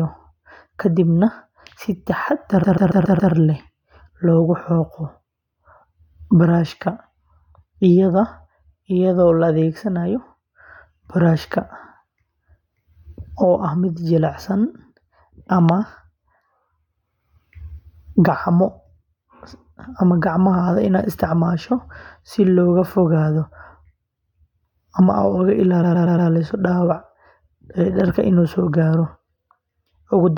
ka dibna si taxaddar leh loogu xoqo iyadoo la adeegsanayo burush jilicsan ama gacmo si looga fogaado dhaawac ka soo gaara